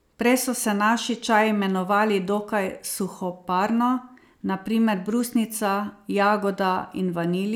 Prej so se naši čaji imenovali dokaj suhoparno, na primer brusnica, jagoda in vanilja,